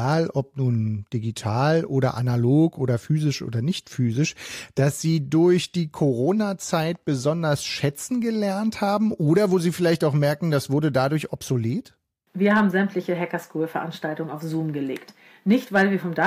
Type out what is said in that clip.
ob nun digital oder analog oder physisch oder nicht physisch, das Sie durch die Corona-Zeit besonders schätzen gelernt haben oder wo Sie vielleicht auch merken, das wurde dadurch obsolet? Wir haben sämtliche Hacker School Veranstaltungen auf Zoom gelegt. Nicht, weil wir vom